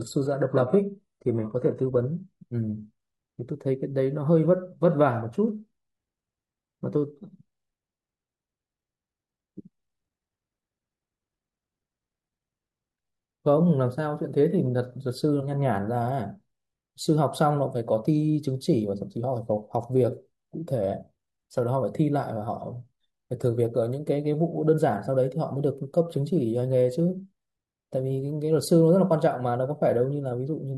luật sư dạng độc lập ấy thì mình có thể tư vấn ừ. thì tôi thấy cái đấy nó hơi vất vất vả một chút mà tôi có ông làm sao chuyện thế thì luật luật sư nó nhan nhản ra à. sư học xong nó phải có thi chứng chỉ và thậm chí họ phải có học việc cụ thể sau đó họ phải thi lại và họ phải thử việc ở những cái cái vụ đơn giản sau đấy thì họ mới được cấp chứng chỉ hành nghề chứ tại vì cái, cái luật sư nó rất là quan trọng mà nó có phải đâu như là ví dụ như